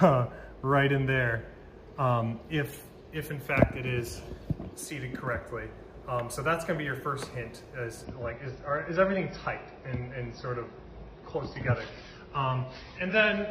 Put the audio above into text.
uh, right in there um, if, if in fact it is seated correctly. Um, so that's going to be your first hint is like, is, are, is everything tight and, and sort of close together? Um, and then